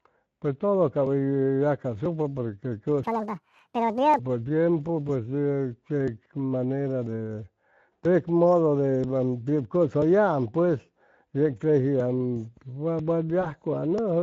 pues todo cap hʉy hʉy yacasucpa porque cʉsʉnʉmpa pero yʉpʉ tiempu pues teg manera de teg modo te tig cʉsʉyam pues yeg tejiam wat yajcu anʉjʉ